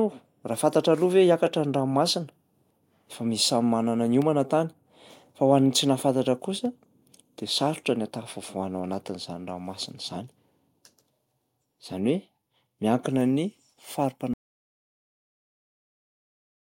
io, raha fantatra aloha ve hiakatra ny ranomasina, efa misy samy manana niomana tany, fa ho an'ny tsy nahafantatra kosa de sarotra ny ahatafavoahana ao anatin'izany ranomasina izany. Zany hoe miankina ny fari-pananana